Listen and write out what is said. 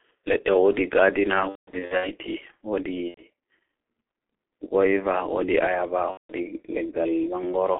Neɓbi ɗe kala njummaji kala a waawna.